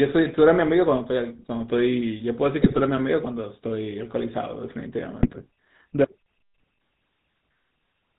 yo soy, tú eres mi amigo cuando estoy, cuando estoy, yo puedo decir que tú eres mi amigo cuando estoy alcoholizado, definitivamente. De-